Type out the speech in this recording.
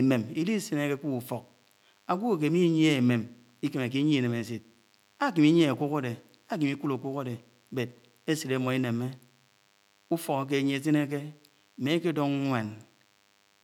èmem àlisinekè kè ufok, áwgo̱ òke m̄iyie, ēmem íkemèké inie ìneḿechit àkeḿ ìyie àkuk àde àkeme íkud àkuk àde, èsit àmo̱ íneme ufoké akè àke̱ anye̱ àsinèkè ḿmekè do̱ nwan